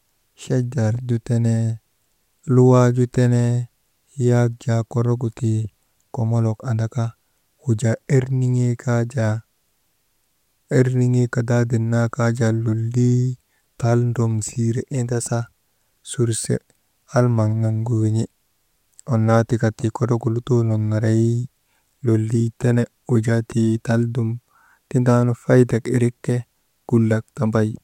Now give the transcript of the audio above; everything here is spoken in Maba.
Chadar ju tenee, luwaa ju tenee, yak jaa kodrogu tii komolok andaka wujaa«hesitation» erniŋee kadaaden naa kaa jaa lollii taldromsiire indasa surse almaŋ nugu win̰i. Annaa tika tii kodrogu lutoo nonnoroy lollii tene, wujaaa tii tal dum tindaanu faydek irik ke kulak tambay.